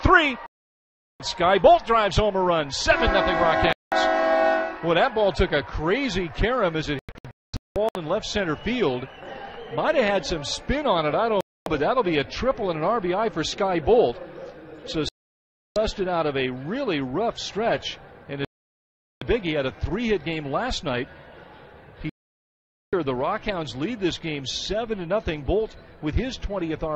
three. Skye Bolt drives home a run. 7 nothing Rockhounds. Well, that ball took a crazy carom as it hit the base of the wall in left center field. Might have had some spin on it, I don't but that'll be a triple and an RBI for Skye Bolt. So busted out of a really rough stretch and has big. He had a three hit game last night. He here. The Rockhounds lead this game 7 to nothing. Bolt with his 20th